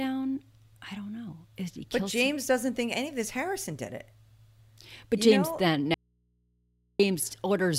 down. I don't know. but James him. doesn't think any of this. Harrison did it. But you James know? then now James orders